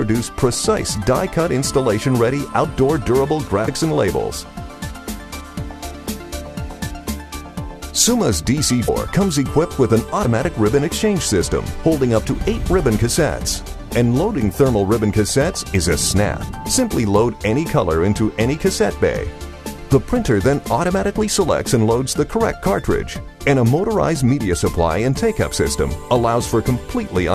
produce precise die-cut installation-ready outdoor durable graphics and labels. Summa's DC4 comes equipped with an automatic ribbon exchange system, holding up to eight ribbon cassettes. And loading thermal ribbon cassettes is a snap. Simply load any color into any cassette bay. The printer then automatically selects and loads the correct cartridge, and a motorized media supply and take-up system allows for completely